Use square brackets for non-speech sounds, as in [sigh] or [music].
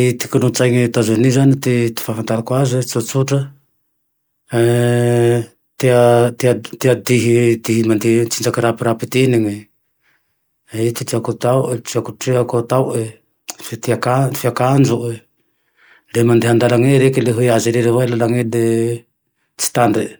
ty kolotsainy Etas-Unia zane ty ahafantarako aze e tsotsotra, tia [hesitation] ty sinjaky rapirapy ty, ty treako ataoe ty trea-treako ataoe ty akanjoe, le mandeha andalane eny reke le hoe azo rery avao lalane tsy tandrie